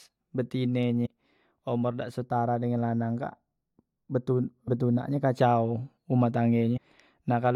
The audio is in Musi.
betine nye umor dak setara dengan lanang kak betunak nyo kacau umah tangge nye nah kalu